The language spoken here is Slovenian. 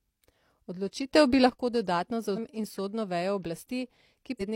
Odločitev bi lahko dodatno in sodno vejo oblasti, ki predsednika